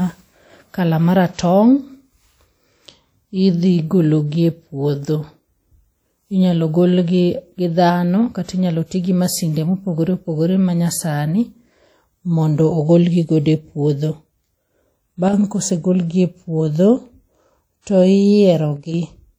colour maratong', idhi gologi e puodho. Inyalo golgi gi dhano kata inyalo tii gi masinde mopogore opogore manyasani mondo ogolgi godo e puodho. Bang' kosegolgi e puodho, to iyiero gi